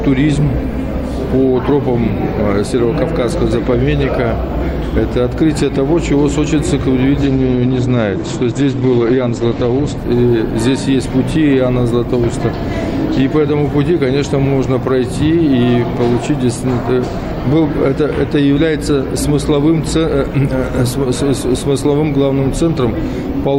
туризм по тропам э, Северокавказского заповедника – это открытие того, чего сочинцы к удивлению не знает. Что здесь был Иоанн Златоуст, и здесь есть пути Иоанна Златоуста. И по этому пути, конечно, можно пройти и получить действительно э, был, это, это является смысловым, э, э, смысловым главным центром